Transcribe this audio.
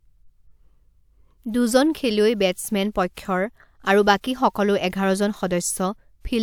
দুজন খেলুৱৈ বেটছমেন পক্ষৰ আৰু বাকী সকলো এঘাৰজন সদস্য